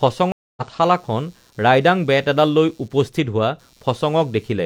ফচঙৰ পাঠশালাখন ৰাইডাং বেত এডাল লৈ উপস্থিত হোৱা ফচঙক দেখিলে